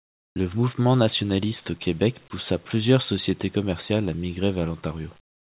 Le mouvement nationaliste au Québec poussa plusieurs sociétés commerciales à migrer vers l'Ontario.